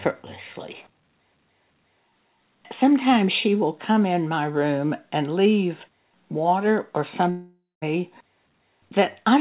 effortlessly. Sometimes she will come in my room and leave water or something me that I